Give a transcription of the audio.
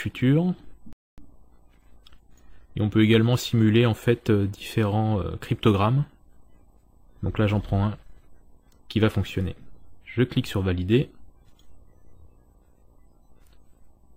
future et on peut également simuler en fait euh, différents euh, cryptogrammes. Donc là j'en prends un qui va fonctionner. Je clique sur valider.